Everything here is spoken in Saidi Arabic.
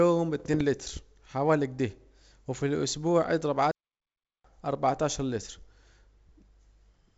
اليوم حوالي اتنين لتر، حوالي اكده، وفي الأسبوع اضرب عاد اربعتاشر لتر